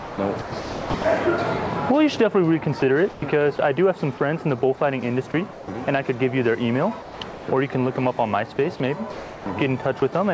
Nope. Hmm? Well, you should definitely reconsider it because I do have some friends in the bullfighting industry, mm -hmm. and I could give you their email, sure. or you can look them up on MySpace, maybe. -hmm. get in touch with them, and